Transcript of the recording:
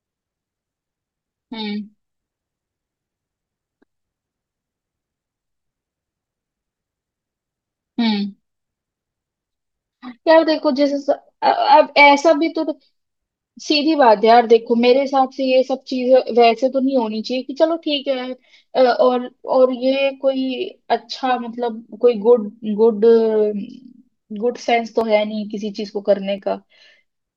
हम्म हम्म यार देखो जैसे स- अ- अब ऐसा भी तो सीधी बात है यार देखो मेरे हिसाब से ये सब चीजें वैसे तो नहीं होनी चाहिए कि चलो ठीक है अ, और और ये कोई अच्छा मतलब कोई गुड गुड गुड सेंस तो है नहीं किसी चीज को करने का